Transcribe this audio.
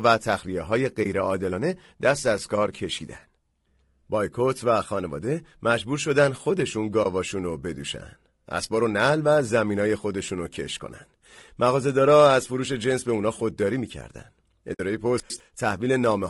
و تخلیه های غیرعادلانه دست از کار کشیدند. بایکوت و خانواده مجبور شدن خودشون گاواشون رو بدوشن. اسبار و نل و زمینای خودشون رو کش کنن. مغازه‌دارا از فروش جنس به اونا خودداری میکردن. اداره پست تحویل نامه